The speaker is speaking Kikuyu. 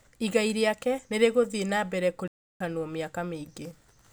Igai rĩake nĩ rĩgũthiĩ na mbere kũririkanwo mĩaka mĩingĩ.